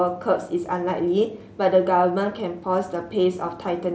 curbs is unlikely but the government can pause the pace of